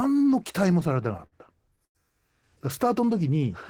何の期待もされてなかった。スタートの時に